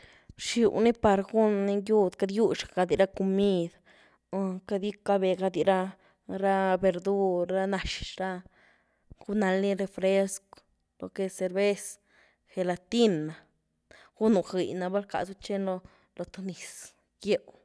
Rxiw ni par gu’ny gywd, queity gywx gadi ra comid. queity gycabedy ra-ra verdur, ra nax ra, gun nald ny refrescw, lo que es cervez, gelatin, gunu gëy na, val rcazu txeny loo th nëz gyéw,